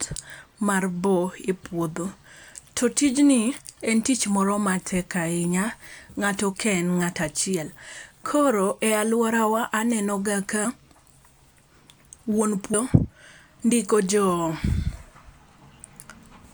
mar boo e puodho. To tijni en tich moro matek ahinya ng'ato ok ka en ngat achiel. Koro aluorawa aneno ga ka wuon puodho ndiko jo